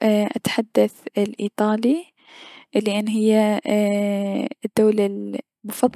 اتحدث الأيطالي لأن هي الدولة المفظلة